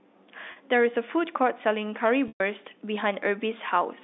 there is a food court selling Currywurst behind Erby's house